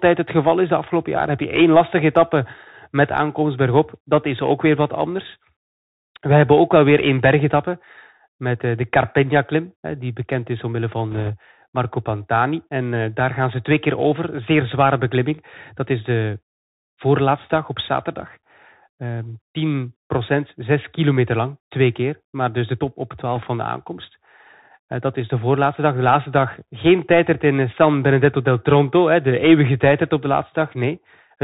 het geval is de afgelopen jaren. Heb je één lastige etappe met aankomst bergop, dat is ook weer wat anders. We hebben ook wel weer één bergetappe met de Carpegna-klim, die bekend is omwille van Marco Pantani. En eh, daar gaan ze twee keer over. Zeer zware beklimming. Dat is de voorlaatste dag op zaterdag. Uh, ehm, 10 procent, 6 kilometer lang, twee keer. Maar dus de top op 12 van de aankomst. Eh, dat is de voorlaatste dag. De laatste dag geen tijdrit in eh, San Benedetto del Tronto. Hè, de eeuwige tijdrit op de laatste dag. Nee, het